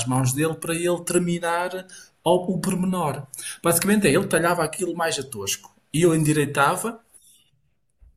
as mãos dele para ele terminar ao, o pormenor. Basicamente é, ele talhava aquilo mais a tosco e eu endireitava